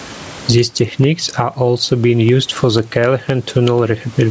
These techniques are also being used for the Callahan Tunnel Rehabilitation